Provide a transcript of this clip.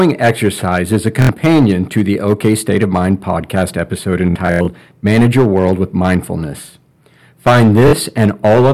exercise is a companion to the OK State of Mind podcast episode entitled Manage Your World with Mindfulness. Find this and all